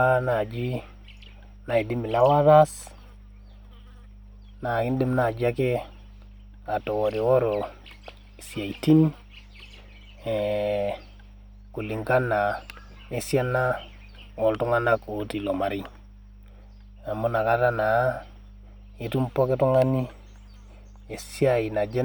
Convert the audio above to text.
baa naji naidim ilewa ataas naa indim naji ake atoorioro siatin ee kulingana esiana oltunganak otii ilo marei , amu inakata naa etum pooki tungani esiai naje